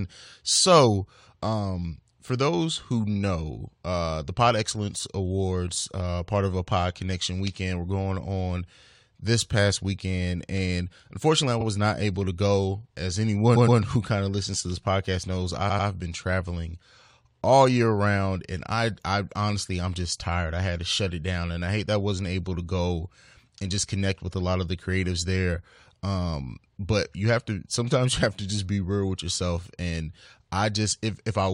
So, um, for those who know, uh, the Pod Excellence Awards, uh, part of a Pod Connection weekend, were going on this past weekend. And unfortunately, I was not able to go. As anyone who kind of listens to this podcast knows, I've been traveling all year round. And I, I honestly, I'm just tired. I had to shut it down. And I hate that I wasn't able to go and just connect with a lot of the creatives there. Um, but you have to sometimes you have to just be real with yourself. And I just if if I